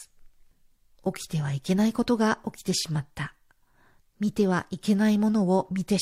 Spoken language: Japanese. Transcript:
起きてはいけないことが起きてしまった。見てはいけないものを見て